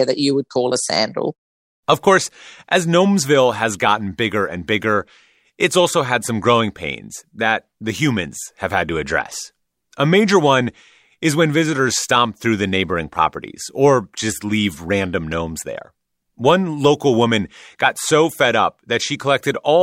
that you would call a sandal. Of course, as Gnomesville has gotten bigger and bigger, it's also had some growing pains that the humans have had to address. A major one is when visitors stomp through the neighboring properties or just leave random gnomes there. One local woman got so fed up that she collected all